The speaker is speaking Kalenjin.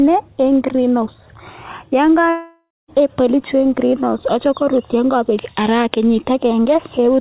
eng greenhose, yon ebolichu eng greenhouse acha korutyo en ngokabek ara kenyit agenge kebut